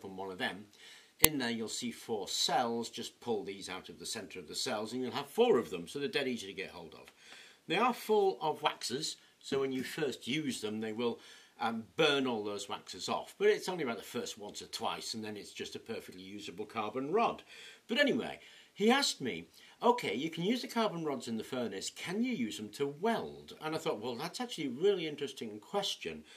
open one of them in there you'll see four cells just pull these out of the center of the cells and you'll have four of them so they're dead easy to get hold of. They are full of waxes, so when you first use them, they will and burn all those waxes off. But it's only about the first once or twice and then it's just a perfectly usable carbon rod. But anyway, he asked me, okay, you can use the carbon rods in the furnace, can you use them to weld? And I thought, well, that's actually a really interesting question.